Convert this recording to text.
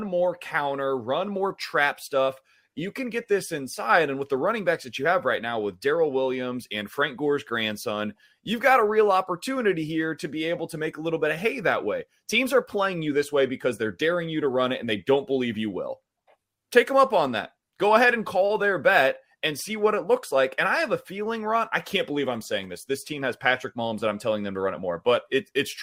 more counter. Run more trap stuff you can get this inside. And with the running backs that you have right now, with Darrel Williams and Frank Gore's grandson, you've got a real opportunity here to be able to make a little bit of hay that way. Teams are playing you this way because they're daring you to run it and they don't believe you will. Take them up on that. Go ahead and call their bet and see what it looks like. And I have a feeling, Ron, I can't believe I'm saying this. This team has Patrick Mahomes, and I'm telling them to run it more, but it, it's